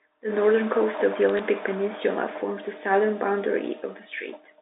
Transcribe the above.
The northern coast of the Olympic Peninsula forms the southern boundary of the strait.